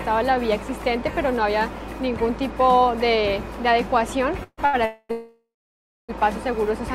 estaba la vía existente, pero no había ningún tipo de, adecuación para el paso seguro de esos